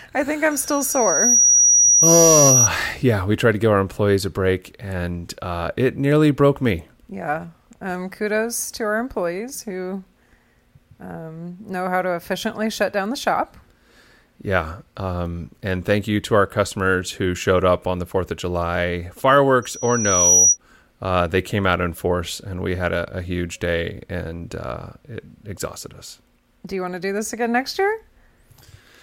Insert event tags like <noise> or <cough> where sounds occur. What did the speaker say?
<laughs> I think I'm still sore. Oh, yeah. We tried to give our employees a break, and uh, it nearly broke me. Yeah. Um, kudos to our employees who um, know how to efficiently shut down the shop. Yeah. Um, and thank you to our customers who showed up on the 4th of July, fireworks or no. Uh, they came out in force, and we had a, a huge day, and uh, it exhausted us. Do you want to do this again next year?